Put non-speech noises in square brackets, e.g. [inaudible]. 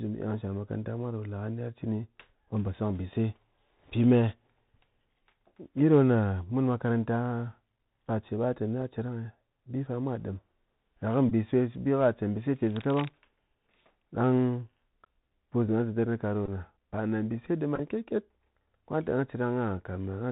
ji mu eng shall makaranta ɗo le kɨ har cɨni mun po se kɨ mbise, [noise] mpime, nyi ɗo ne mun makaranta aha parche ɓa tena cherang'e, bi fa mwa ɗɨm, gha kɨ mbi shwe bi ka chet mbise che zéka ɓang ɗang pus ne gha chedɨr ka ɗo ne par ne mbise dɨm ghán ketket, ko gha nte gha cherang ko gha kame, gha